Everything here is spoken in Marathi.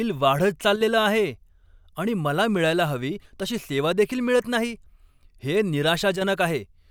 बिल वाढत चाललेलं आहे आणि मला मिळायला हवी तशी सेवादेखील मिळत नाही हे निराशाजनक आहे.